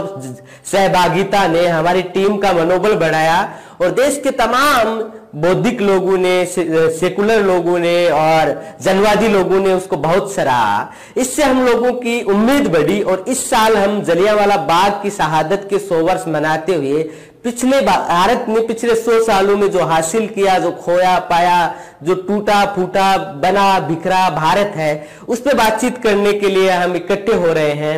सहभागिता ने हमारी टीम का मनोबल बढ़ाया और देश के तमाम बौद्धिक लोगों ने सेकुलर लोगों ने और जनवादी लोगों ने उसको बहुत सराहा इससे हम लोगों की उम्मीद बढ़ी और इस साल हम जलियावाला बाग की शहादत के सौ वर्ष मनाते हुए पिछले भारत ने पिछले सौ सालों में जो हासिल किया जो खोया पाया जो टूटा फूटा बना बिखरा भारत है उस पर बातचीत करने के लिए हम इकट्ठे हो रहे हैं